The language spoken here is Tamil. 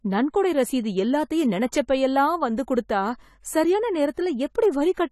நன்கொடை ரசீது எல்லாத்தையும் நினைச்சப்ப எல்லாம் வந்து கொடுத்தா சரியான நேரத்தில எப்படி வரி கட்ட